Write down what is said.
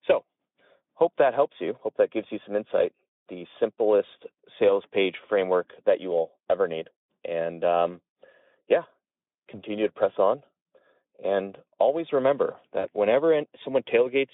So, Hope that helps you. Hope that gives you some insight. The simplest sales page framework that you will ever need. And um, yeah, continue to press on. And always remember that whenever someone tailgates